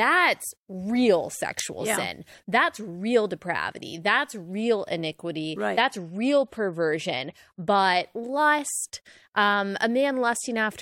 that's real sexual yeah. sin. That's real depravity. That's real iniquity. Right. That's real perversion. But lust, um, a man lusting after